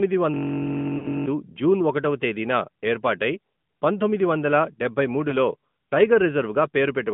వందల ఐదు జూన్ ఒకటవ తేదీన ఏర్పాటై పంతొమ్మిది వందల డబ్బై మూడులో టైగర్ రిజర్వ్ గా పేరుపెట్టబడింది.